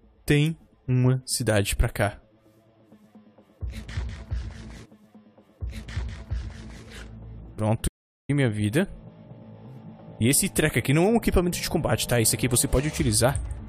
tem uma cidade pra cá. Pronto, minha vida. E esse treco aqui não é um equipamento de combate, tá? Esse aqui você pode utilizar